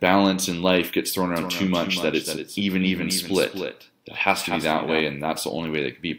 balance in life gets thrown around too much that it's an even, even split. It has to be that way, and that's the only way that could be.